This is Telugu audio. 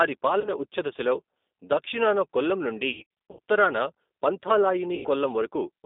వారి పాలన ఉచ్ఛదశలో దక్షిణాన కొల్లం నుండి ఉత్తరాన పంథాలాయిని కొల్లం వరకు